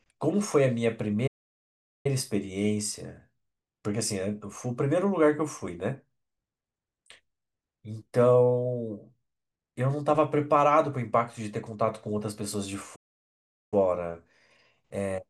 como foi a minha primeira experiência? Porque assim, é, foi o primeiro lugar que eu fui, né? Então, eu não estava preparado para o impacto de ter contato com outras pessoas de fora.